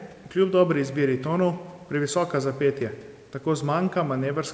kljub dobri izbiri tonov, previsoka za petje, tako zmanjka manevrskega